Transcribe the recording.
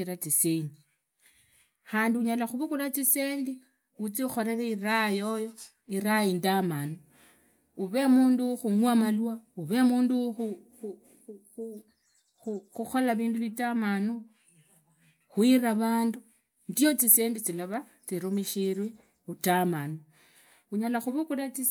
zisendikhandi unyala khuvugula zisendi uzii ukholelee iraha yogo iraa indamanu uree mundu wakhungwa malwa uvemandu wakhukhola vindu vitamanu khuira vandu ndio zisendi zilavaa zirumishirwe vutamu. Unyala khuvugulazisendi